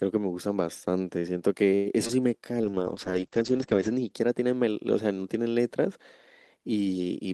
creo que me gustan bastante. Siento que eso sí me calma. O sea, hay canciones que a veces ni siquiera tienen, mel- o sea, no tienen letras y, y